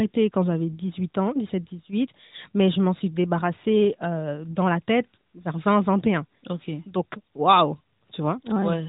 arrêtée quand j'avais 18 ans, 17-18, mais je m'en suis débarrassée euh, dans la tête vers 20-21. Ok. Donc, waouh, tu vois Ouais,